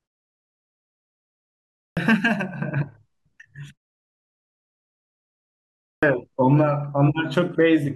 Evet, onlar onlar çok basic